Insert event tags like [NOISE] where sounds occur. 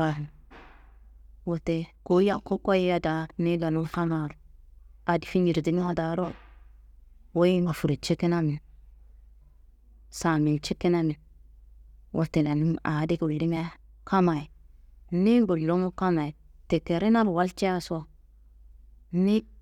baa. [NOISE] » Wote kowu yakku koyiya daa niyi lenun fangar, aa difi jirdina daaro [NOISE] wuyi ngofurcekinami n, samincikinami n. Wote lenum aa di gullimia kammayi niyi gullumu kammayi tikerinaro walcaso, ni